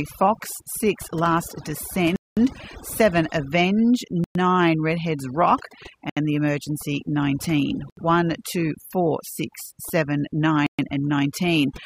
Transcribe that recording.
Fox, six Last Descend, seven Avenge, nine Redheads Rock, and the Emergency 19. One, two, four, six, seven, nine, and 19.